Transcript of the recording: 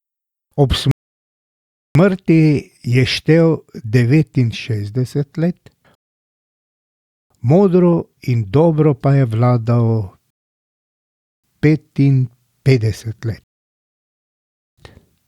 Ob smrti je štel devetinšestdeset let, modro in dobro pa je vladal petinpetdeset let.